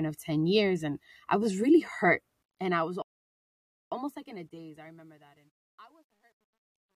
of 10 years and I was really hurt and I was almost like in a daze. I remember that and I was hurt because he